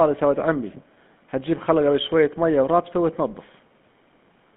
خالص يا واد عمي، هتجيب خلجة شوية رابسو وتنضف